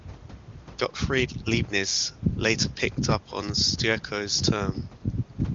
Gottfried Leibniz later picked up on Steuco's term.